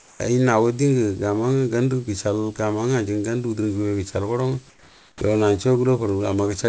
ay nago oiengu gamo ngwə gamdy wudir ngagu gəcəal guəora ngwə you naco gəjuna furo weluga ammma greasal